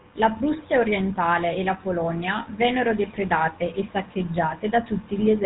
La Prussia orientale e la Polonia vennero depredate e saccheggiate da tutti gli